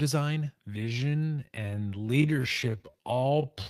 design, vision, and leadership all